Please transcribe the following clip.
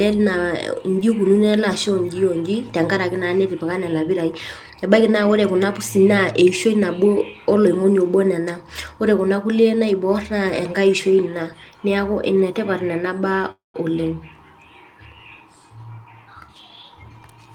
nepaasha nena pirai